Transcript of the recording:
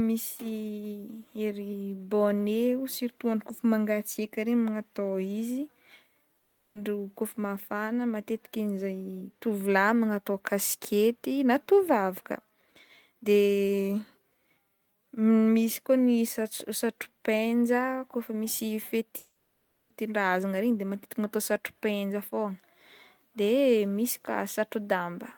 misy ery bonnet o, surtout andro koa efa mangatsika regny magnato izy andro koa efa mafana matetiky tovolahy magnato kaskety na tovovavy ka de misy koa ny satropenja koa efa misy fetindrazagna regny de matetika magnato satropenja fo de misy ka satrodamba.